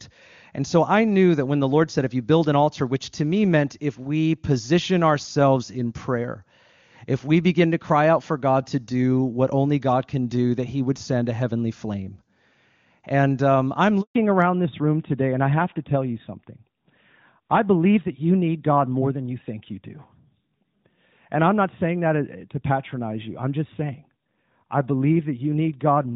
And so I knew that when the Lord said, if you build an altar, which to me meant if we position ourselves in prayer, if we begin to cry out for God to do what only God can do, that He would send a heavenly flame. And um, I'm looking around this room today, and I have to tell you something. I believe that you need God more than you think you do. And I'm not saying that uh, to patronize you. I'm just saying, I believe that you need God